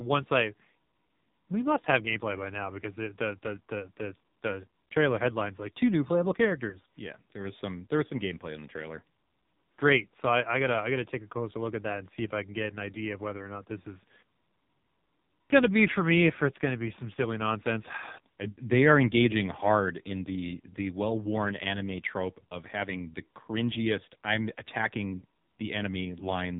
once I we must have gameplay by now because the the the, the the trailer headlines like two new playable characters. Yeah, there was some there was some gameplay in the trailer. Great. So I, I gotta I gotta take a closer look at that and see if I can get an idea of whether or not this is gonna be for me if it's gonna be some silly nonsense. Uh, they are engaging hard in the the well worn anime trope of having the cringiest "I'm attacking the enemy" lines